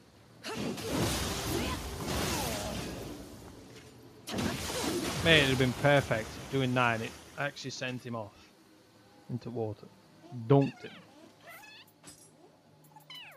Mate, it'd have been perfect. Doing nine, it actually sent him off into water. Dunked him.